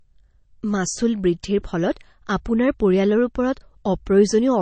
মাচুল বৃদ্ধিৰ ফলত আপোনাৰ পৰিয়ালৰ ওপৰত অপ্ৰয়োজনীয়